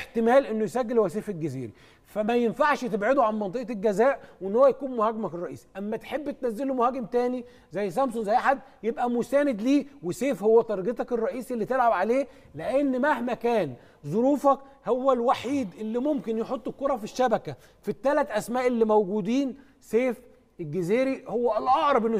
احتمال انه يسجل هو سيف الجزيري فما ينفعش تبعده عن منطقه الجزاء وان هو يكون مهاجمك الرئيسي اما تحب تنزله مهاجم تاني زي سامسون زي حد يبقى مساند ليه وسيف هو تارجتك الرئيسي اللي تلعب عليه لان مهما كان ظروفك هو الوحيد اللي ممكن يحط الكرة في الشبكة في الثلاث أسماء اللي موجودين سيف الجزيري هو الأقرب إنه